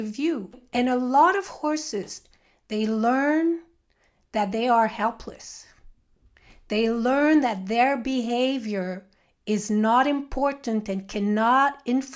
of view. And a lot of horses, they learn that they are helpless. They learn that their behavior is not important and cannot